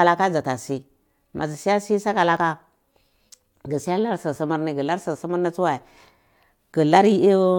sakalatea dzatasi ma dzu tsuwa si sakalaka ghi siya lar sir sumer nigu lar sur simir ni tsuwai gi lar